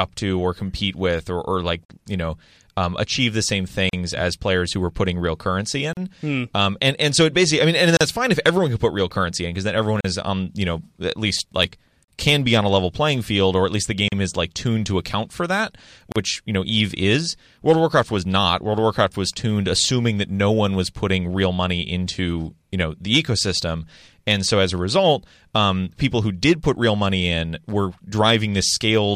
up to or compete with or, or like you know. Um, achieve the same things as players who were putting real currency in, hmm. um, and and so it basically, I mean, and that's fine if everyone can put real currency in because then everyone is um you know at least like can be on a level playing field, or at least the game is like tuned to account for that, which you know Eve is. World of Warcraft was not. World of Warcraft was tuned assuming that no one was putting real money into you know the ecosystem, and so as a result, um, people who did put real money in were driving this scaled,